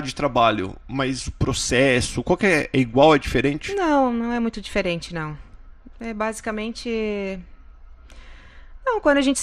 de trabalho, mas o processo, qual que é, é igual, é diferente? Não, não é muito diferente não. É basicamente não, quando a gente